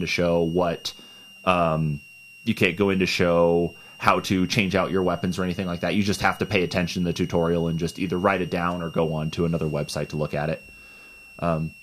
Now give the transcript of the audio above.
to show what. Um, you can't go in to show how to change out your weapons or anything like that. You just have to pay attention to the tutorial and just either write it down or go on to another website to look at it. Um,